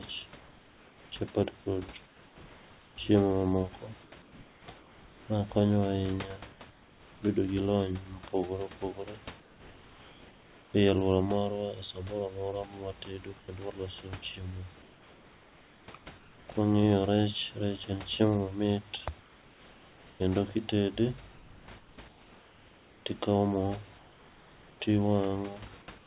chapat kod chiemo mamoko. Ma konyo wa ahinya bedo gi lony mopogore opogore ei aluora marwa e samoro amora ma watedo kendo waloso chiemo. Ka wang'iyo rech, rech en chiemo mamit kendo kitede to ikawo mo to iwang'o,